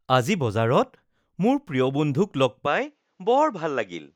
আজি বজাৰত মোৰ প্ৰিয় বন্ধুক লগ পাই বৰ ভাল লাগিল